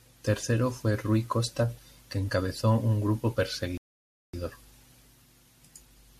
Tercero fue Rui Costa que encabezó un grupo perseguidor.